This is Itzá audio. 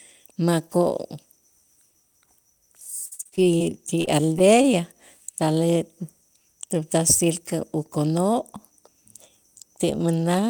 makoo' ki ti aldea tale tutasil que ukono' tinmänaj